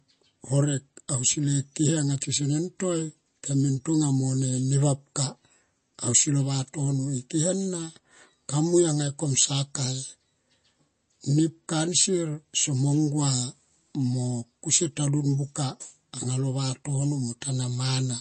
horek ausi le kehe anga tisenen toi kemen tonga mo vapka ausi lo vatono. E kehe na kamui kom sa kai nepka nsier somo ngua mo kusier ta dun buka anga lo ne vatono mo ta na mana